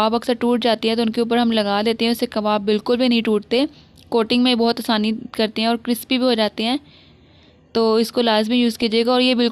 अक्सर टूट जाती है तो उनके ऊपर हम लगा देते हैं उससे कबाब बिल्कुल भी नहीं टूटते कोटिंग में बहुत आसानी करते हैं और क्रिस्पी भी हो जाते हैं तो इसको लाजमी यूज़ कीजिएगा और ये बिल्कुल